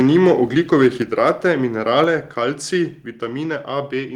denimo, ogljikove hidrate, minerale, kalcij, vitamine A, B